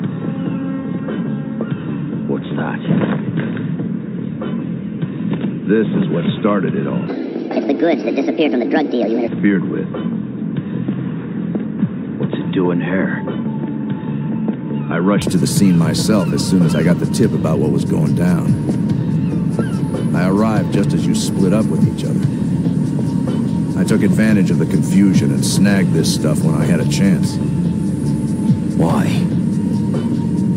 This is what started it all. It's the goods that disappeared from the drug deal you interfered with. What's it doing here? I rushed to the scene myself as soon as I got the tip about what was going down. I arrived just as you split up with each other. I took advantage of the confusion and snagged this stuff when I had a chance. Why?